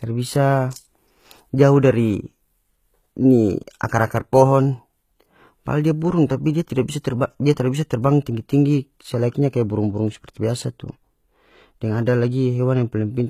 tara bisa jauh dari ini akar-akar pohon padahal dia burung tapi dia tidak bisa dia tara bisa terbang tinggi-tinggi selayaknya kaya burung-burung seperti biasa tu deng ada lagi hewan yang paling pintar